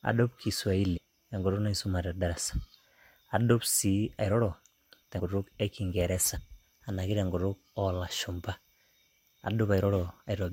Adup kiswahili enkutuk naisuma te darasa . Adup sii airoro tenkutuk e kingeresa anake tenkutuk olashumba . Adup airoro